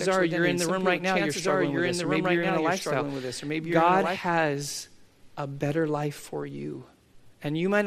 sexual identity, and some people, chances are you're in the room right now, you're struggling with this, or maybe you're even a lifestyle. God has a better life for you. And you might